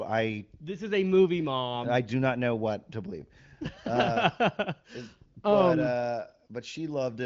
I This is a movie, mom. I do not know what to believe." Uh, but um, uh, but she loved it.